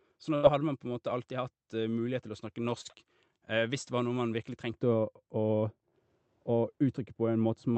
Sånn at da hadde man på en måte alltid hatt mulighet til å snakke norsk hvis det var noe man virkelig trengte å å å uttrykke på en måte som man kun